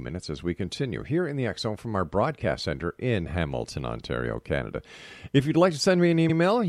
minutes as we continue here in the X Zone from our broadcast center in Hamilton, Ontario, Canada. If you'd like to send me an email,